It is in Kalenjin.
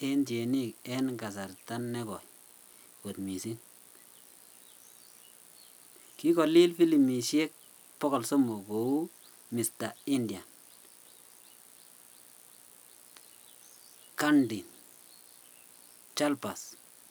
en tienik en kasarta negoi kot missing kigolil Filimishek 300 kou Mr India, Chandni, ChaalBaaz